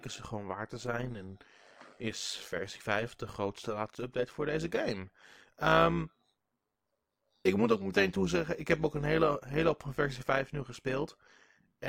ze gewoon waar te zijn. En is versie 5 de grootste laatste update voor deze game. Ehm, ik moet ook meteen toezeggen, ik heb ook een hele, hele hoop van versie 5 nu gespeeld.